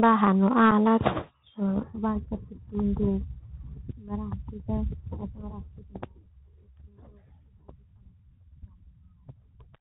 bahan no alat basa sona racik.